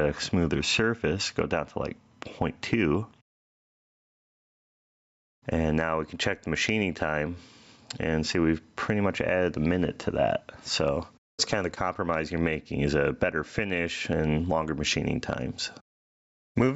a smoother surface, go down to like 0.2. And now we can check the machining time and see we've pretty much added a minute to that. So it's kind of the compromise you're making is a better finish and longer machining times. Moving